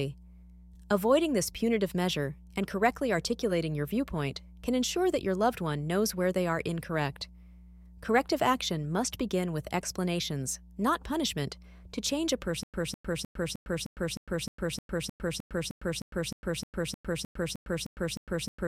Avoiding this punitive measure and correctly articulating your viewpoint can ensure that your loved one knows where they are incorrect. Corrective action must begin with explanations, not punishment, to change a person's